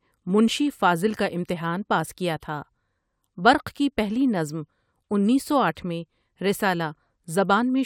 منشی فاضل کا امتحان پاس کیا تھا برق کی پہلی نظم انیس سو آٹھ میں رسالہ زبان میں